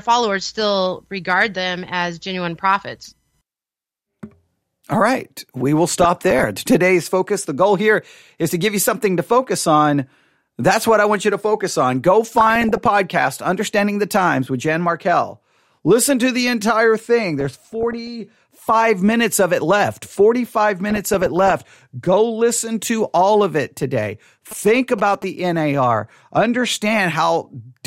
followers still regard them as genuine prophets. All right, we will stop there. Today's focus, the goal here is to give you something to focus on. That's what I want you to focus on. Go find the podcast, Understanding the Times with Jan Markell. Listen to the entire thing. There's 45 minutes of it left. 45 minutes of it left. Go listen to all of it today. Think about the NAR. Understand how